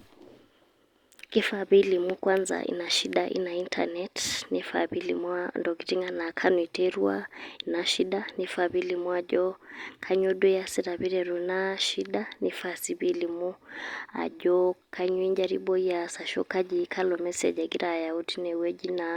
Kifaa pilimi kwanza ina shida ina internet ,nifaa pilimu intokitin anaa akanu iterua ina shida ,nifaa pilimu ajo kainyioo duoo iyasita piteru ina shida, nifaa sii pilimu ajo kainyioo inyjaribuo iyie aas ashu kaji kalo message tine wueji naa